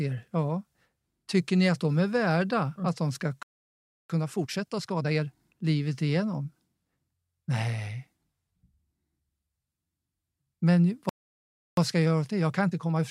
er. Ja. Tycker ni att de är värda mm. att de ska kunna fortsätta skada er livet igenom? Nej. Men vad ska jag göra åt det? Jag kan inte komma